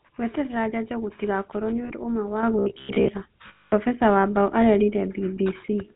" Gueterera njanjo gũtigakorwo nĩũndũ ũmwe wagũĩkirira," Profesa Wambao arerire Mbimbisi.